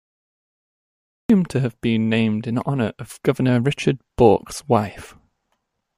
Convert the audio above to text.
presumed to have been named in honour of governor Richard Bourke's wife.